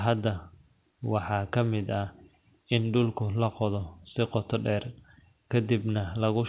hada waxaa kamiid ah in dulku laqotho si qota deer kadiib nah lagu